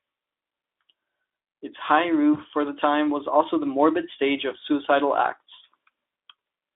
Its high roof for the time was also the morbid stage of suicidal acts.